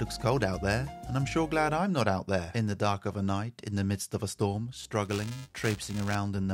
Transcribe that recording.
looks cold out there, and I'm sure glad I'm not out there. In the dark of a night, in the midst of a storm, struggling, traipsing around in